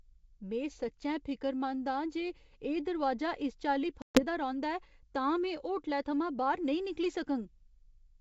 में सच्चैं फिकरमंद आं जे एह् दरोआजा इस चाल्ली दा रौंह्दा ऐ तां में होटलै थमां बाह्‌र नेईं निकली सकङ।